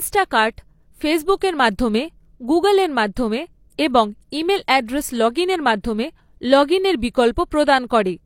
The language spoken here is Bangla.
ইন্সটাকার্ট ফেসবুকের মাধ্যমে, গুগুলের মাধ্যমে এবং ইমেল অ্যাড্রেস লগইনের মাধ্যমে লগইনের বিকল্প প্রদান করে৷